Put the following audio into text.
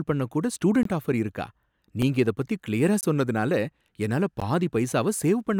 பண்ணக் கூட student offer இருக்கா! நீங்க இதப் பத்தி கிளியரா சொன்னதுனால என்னால பாதி பைசாவ சேவ் பண்ண